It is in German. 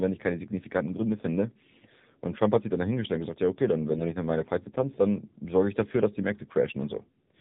wenn ich keine signifikanten Gründe finde. Und Trump hat sich dann dahingestellt und gesagt, ja, okay, dann, wenn du nicht nach meiner Pfeife tanzt, dann sorge ich dafür, dass die Märkte crashen und so.